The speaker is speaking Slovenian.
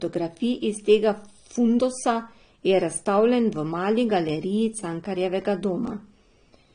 fotografij iz tega fundusa je razstavljen v Mali galeriji Cankarjevega doma.